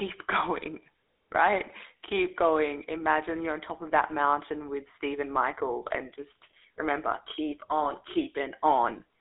keep going, right? Keep going. Imagine you're on top of that mountain with Stephen Michael and just remember, keep on keeping on.